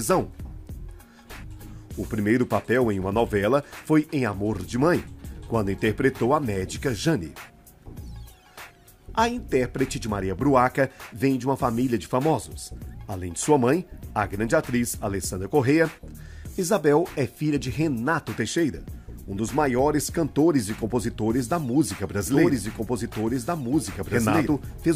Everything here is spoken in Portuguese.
O primeiro papel em uma novela foi em Amor de Mãe, quando interpretou a médica Jane. A intérprete de Maria Bruaca vem de uma família de famosos. Além de sua mãe, a grande atriz Alessandra Correa, Isabel é filha de Renato Teixeira, um dos maiores cantores e compositores da música brasileira. Renato fez